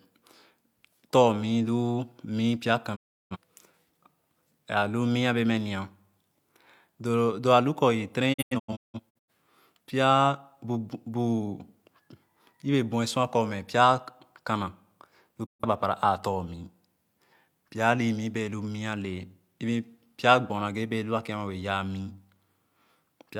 tor-mìì lu mìì pya kànà alu mìì a bee mɛ ma doo alu kor ì tere nyìe nor pya bu yebe bue sua kormɛ pya kànà lu ba para àà tor-míì pya ali miì bee lu miì alee even pya gbon nage bee lu kèn ama wɛɛ yaa miì pya